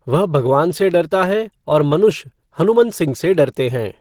वह भगवान से डरता है, और मनुष्य हनुमंत सिंह से डरते हैं।